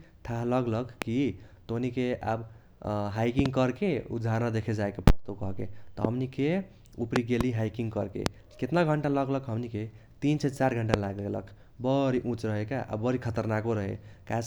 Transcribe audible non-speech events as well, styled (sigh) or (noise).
थाह लगलक कि तोनिके आब (hesitation) हाइकिंग कर्के उ झर्ना देखे जाएके (noise) पर्तौ कहके । त हमनीके उपरि गेली हाइकिंग कर्के, केतना घन्टा लगलक हमनीके तीन से चार घन्टा लागगेलक बरी उच रहे का आ बरी खतरनाको रहे काहेसे